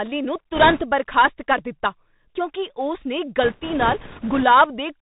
ਨੂੰ ਤੁਰੰਤ ਬਰਖਾਸਤ ਕਰ ਦਿੱਤਾ ਕਿਉਂਕਿ ਉਸ ਨੇ ਗ਼ਲਤੀ ਨਾਲ ਗੁਲਾਬ ਦੇ